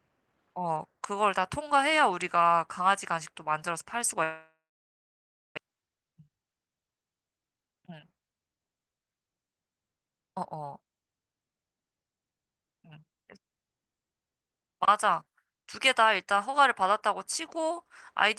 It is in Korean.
어, 그걸 다 통과해야 우리가 강아지 간식도 만들어서 팔 수가 응, 어, 어, 응. 맞아. 두 개 다 일단 허가를 받았다고 치고 아이디어를